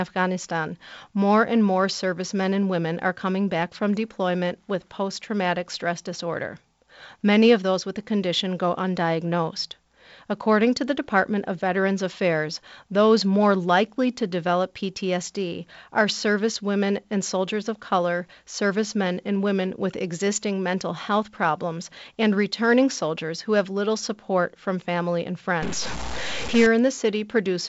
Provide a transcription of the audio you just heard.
Afghanistan, more and more servicemen and women are coming back from deployment with post traumatic stress disorder. Many of those with the condition go undiagnosed. According to the Department of Veterans Affairs, those more likely to develop PTSD are service women and soldiers of color, servicemen and women with existing mental health problems, and returning soldiers who have little support from family and friends. Here in the city, producer